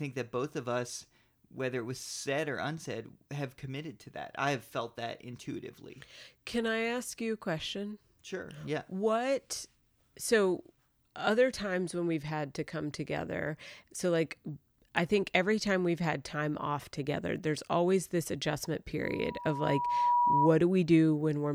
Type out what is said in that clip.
think that both of us, whether it was said or unsaid, have committed to that. I have felt that intuitively. Can I ask you a question? Sure. Yeah. What, so other times when we've had to come together, so like I think every time we've had time off together, there's always this adjustment period of like, what do we do when we're